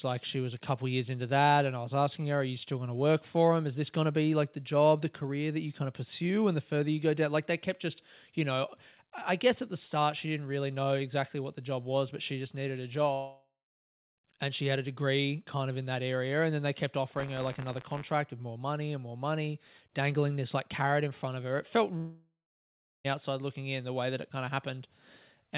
like she was a couple years into that, and I was asking her, "Are you still going to work for him? Is this going to be like the job, the career that you kind of pursue?" And the further you go down, like they kept just, you know, I guess at the start she didn't really know exactly what the job was, but she just needed a job and she had a degree kind of in that area and then they kept offering her like another contract with more money and more money dangling this like carrot in front of her it felt outside looking in the way that it kind of happened